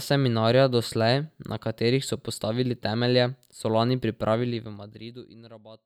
seminarja doslej, na katerih so postavili temelje, so lani pripravili v Madridu in Rabatu.